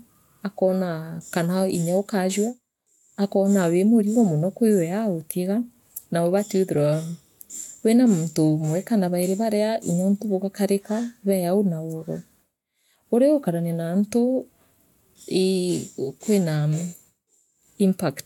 akoona kana inyoo kaajua akoora wi murigo mono kwiwe aagutiga na ubati withirwe wina muntu umwe kana bairi baria inyoonti bugakarika bee au naugwe uria ugukarania naantu ii kwina impact